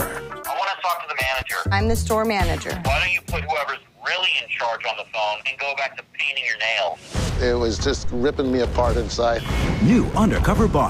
I want to talk to the manager. I'm the store manager. Why don't you put whoever's really in charge on the phone and go back to painting your nails? It was just ripping me apart inside. New Undercover Boss,